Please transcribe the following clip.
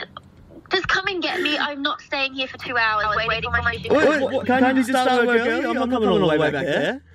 I'm not staying here for two hours waiting for my shift. Wait, what? Can't you just start work early? I'm not coming all the way back there.